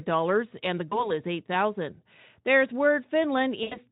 and the is $8,000. There's word Finland is